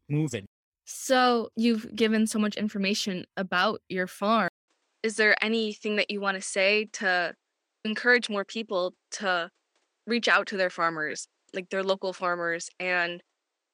moving. So, you've given so much information about your farm. Is there anything that you want to say to encourage more people to reach out to their farmers, like their local farmers, and